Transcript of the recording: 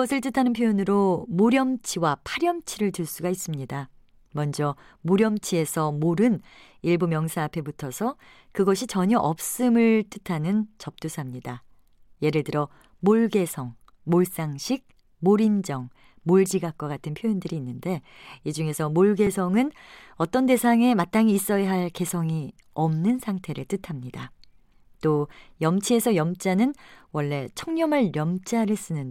것을 뜻하는 표현으로 모렴치와 파렴치를 들 수가 있습니다. 먼저 모렴치에서 모른 일부 명사 앞에 붙어서 그것이 전혀 없음을 뜻하는 접두사입니다. 예를 들어 몰개성, 몰상식, 몰인정, 몰지각과 같은 표현들이 있는데 이 중에서 몰개성은 어떤 대상에 마땅히 있어야 할 개성이 없는 상태를 뜻합니다. 또 염치에서 염자는 원래 청렴할 염자를